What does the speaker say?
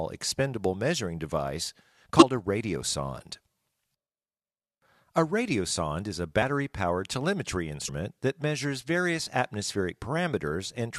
expendable measuring device called a radiosonde. A radiosonde is a battery powered telemetry instrument that measures various atmospheric parameters and